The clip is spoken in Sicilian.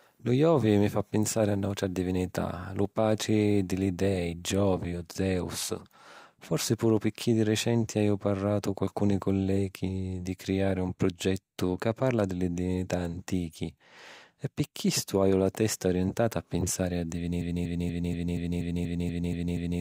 Lu jovi mi fa pinsari a n’àutra divinità, lu patri di li dei, Jovi o Zeus. Forsi puru picchì di recenti haju parratu cu alcuni colleghi di criari un progettu ca parla di li divinità antichi, e pi chistu haju la testa orientata a pinsari a divinità.